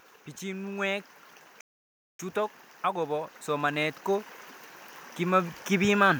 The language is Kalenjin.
Pichinwek chutok akopo somanet ko kimakipiman